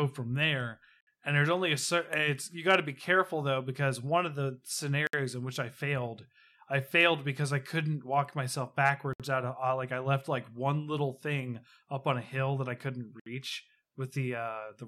from there and there's only a certain it's you got to be careful though because one of the scenarios in which i failed i failed because i couldn't walk myself backwards out of uh, like i left like one little thing up on a hill that i couldn't reach with the uh the